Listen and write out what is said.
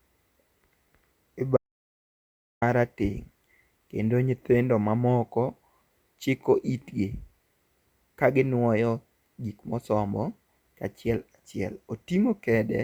e marateng' kendo nyithindo mamoko chiko itgi ka ginuoyo gik mosomo achiel kachiel. Oting'o kede